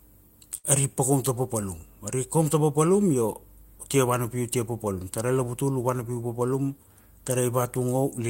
Ari pa kaum ta papalum, ma ari kaum ta papalum io u tia vana pi u tia papalum. Tara lavutul u vana pi u papalum, tara ivat u ngo u